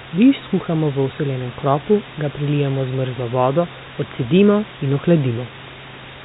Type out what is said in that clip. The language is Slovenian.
Riž skuhamo v osoljenem kropu, ga prelijemo z mrzlo vodo, odcedimo in ohladimo.